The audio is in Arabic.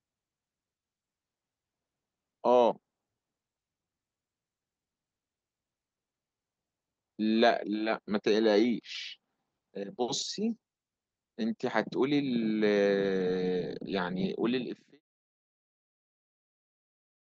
اه لا لا ما تقلقيش إيه بصي انت هتقولي ال يعني قولي الإفيه وانا اقول الفيلم فممكن نبدأ